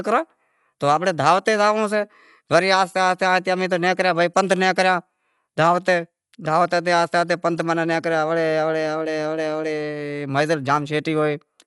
نیکرو تو آپاں نیں دعوت تے زانوڑو سے وڑی آہستے آہستے تو امیں نیکریا پندہ نیکریا دعوت تے، دعوت تے پندہ نیکریا ہوڑے ہوڑے ہوڑے ہوڑے ہوڑے ہوڑے منزل جام شیٹی ہوئے